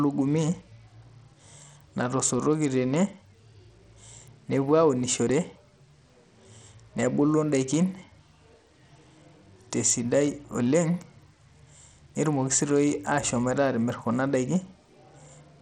tulugumi natasotoki tene nepuo aaunishore nebulu ndaikin tesidai oleng' netumoki sii tooi aashomoita aatuun kuna daiki